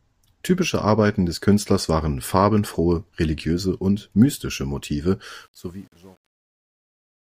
Typische Arbeiten des Künstlers waren farbenfrohe, religiöse und mystische Motive, sowie Genreszenen.